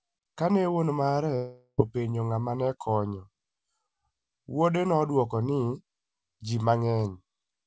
Kane wuon mare openjo ng'ama ne konyo, wuode nodwoke ni, "Ji mang'eny".